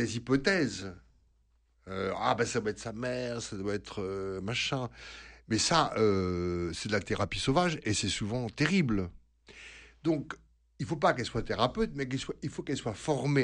des hypothèses. Euh, ah ben ça doit être sa mère, ça doit être euh, machin. Mais ça, euh, c'est de la thérapie sauvage et c'est souvent terrible. Donc, il faut pas qu'elle soit thérapeute, mais soit, il faut qu'elle soit formée